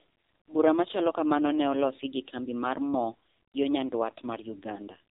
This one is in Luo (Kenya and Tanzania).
Bura machalo kamano ne olosi gi kambi mar moo yo Nyaduat mar Uganda.